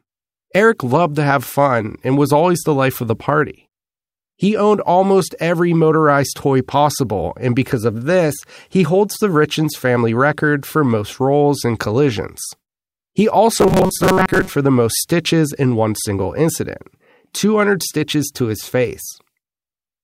Eric loved to have fun and was always the life of the party. He owned almost every motorized toy possible, and because of this, he holds the Richins family record for most rolls and collisions. He also holds the record for the most stitches in one single incident 200 stitches to his face.